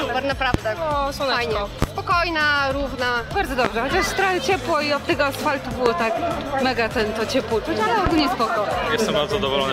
super, naprawdę. O, no, Fajnie. Spokojna, równa, bardzo dobrze, chociaż trochę ciepło ciepło i od tego asfaltu było tak mega ten, to ciepło ale ogólnie spoko. Jestem bardzo zadowolony,